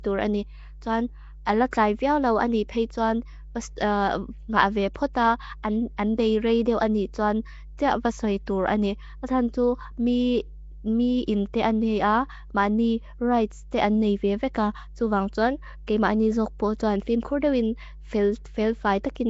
dur an ni, tsoan alat lai feo lau an ni pey tsoan, nga ve pota. An be rey deo an ni tsoan, thea vasoi dur an ni, atan du mi in te an hea, ma ni right te an nei vea veka tsoo vang tsoan, ke ma ni zokpo tsoan fiim khur duwin fel fai takin